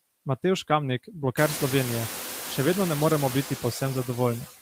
Matevž Kamnik, bloker Slovenije: 'Še vedno ne moremo biti povsem zadovoljni.